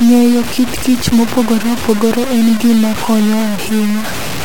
Ng'eyo kit kich mopogore opogore en gima konyo ahinya.